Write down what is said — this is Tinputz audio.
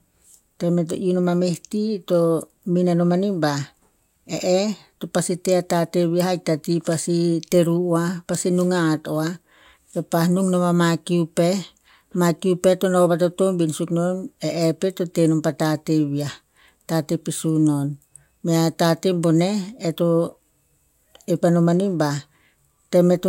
Tem eto iuh nom a meh ti to min enon mani ba, e eh to pasi teh a tateh viah ahik tati pasi teruh oa, pasi nung ahat oa. Ke pa nung no ama kiu pe, ama kiu pe to noh va totobin suk non e eh pet to teh non pa tateh viah, tateh pe sunon. Mea tateh boneh eo to ep o mani ba, tem eh to